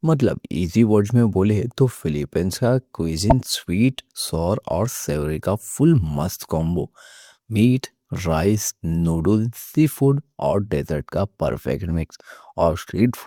مطلب ایزی ورڈ میں بولے تو فلیپینس کا کوزین سویٹ، ساور اور سیوری کا فُل مست کمبو، میٹ، رائس، نوڈلز، سی فوڈ اور ڈیزرٹ کا پرفیکٹ مِکس اور سٹریٹ